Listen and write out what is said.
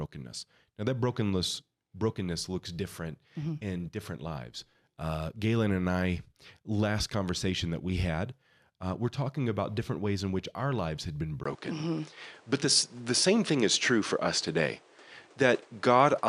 brokenness. Now that brokenness brokenness looks different mm-hmm. in different lives. Uh, Galen and I last conversation that we had. Uh, we're talking about different ways in which our lives had been broken. Mm-hmm. But this, the same thing is true for us today that God